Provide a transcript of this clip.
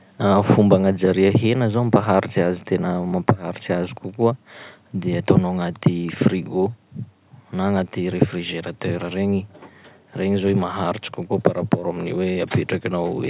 Ah fomba agnajaria hegna zao mba aharitsy azy tena mampaharitsy azy kokoa de ataonao anaty frigô na anaty refrigerateur regny, regny zao i maharitsy kokoa par rapport amin'ny hoe apetrakinao